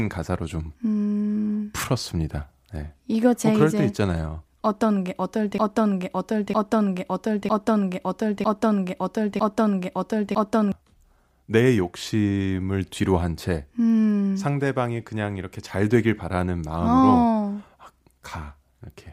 가사로 좀 음... 풀었습니다. 네. 이거 제뭐 그럴 이제 때 있잖아요. 어떤 게 어떨 때가 내 욕심을 뒤로 한채 음. 상대방이 그냥 이렇게 잘 되길 바라는 마음으로 어. 아, 가 이렇게